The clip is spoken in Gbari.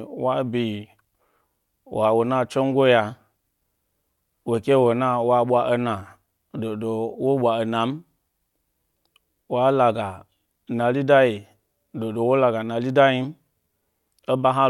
wa bi, wa won a tsongo yi a, woke won a, wa ɓwa ena dodo wo ɓwa enam, walaga nalidayi dodo wo laga nail dayi m ẻ ba hna